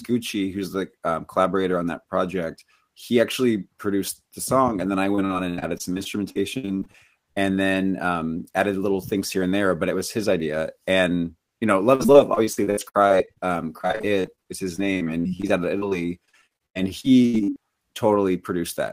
Gucci, who's the um, collaborator on that project. He actually produced the song, and then I went on and added some instrumentation and then um, added little things here and there. But it was his idea, and you know, love is love. Obviously, that's cry. Um, cry it is his name, and he's out of Italy, and he totally produced that.